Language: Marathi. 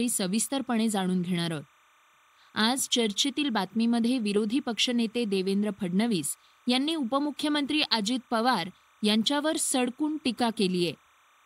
सविस्तरपणे जाणून घेणार आहोत आज चर्चेतील बातमीमध्ये विरोधी पक्षनेते देवेंद्र फडणवीस यांनी उपमुख्यमंत्री अजित पवार यांच्यावर सडकून टीका आहे